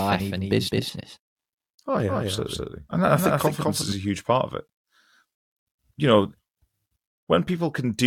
life and even business? Oh, yeah, absolutely. And I think confidence is a huge part of it. You know, when people can do